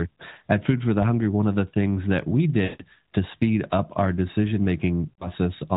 At Food for the Hungry, one of the things that we did to speed up our decision making process